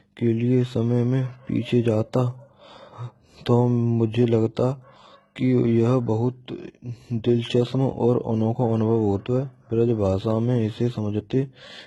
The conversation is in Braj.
ke liye samay mein piche jata to mujhe lagta ki yha bahut dilchusam aur anokha anubhav hota hai. Braj bhasha mein ise samajhte